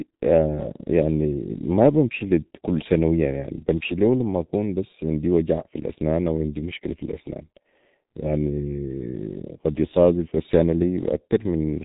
يعني مابمشي سنويا بمشي ليهو لمن تكون عندي وجع في الأسنان او عندي مشكلة في الأسنان يعني قد يصادف هسع أنا لي اكتر من